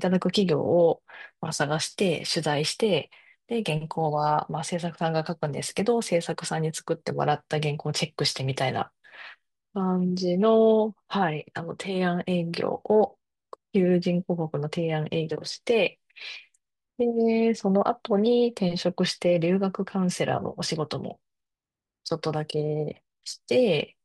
ただく企業を、まあ、探して、取材して、で、原稿は、まあ、制作さんが書くんですけど、制作さんに作ってもらった原稿をチェックしてみたいな感じの、はい、あの、提案営業を、求人広告の提案営業をして、で、その後に転職して留学カウンセラーのお仕事もちょっとだけして、